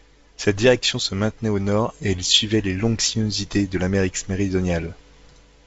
Sa direction se maintenait au nord, et il suivait les longues sinuosités de l'Amérique méridionale.